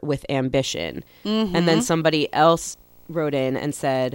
with ambition. Mm-hmm. And then mm-hmm. somebody else wrote in and said,